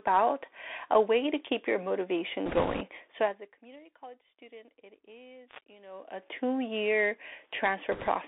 about a way to keep your motivation going. So, as a community college student, it is, you know, a two year transfer process,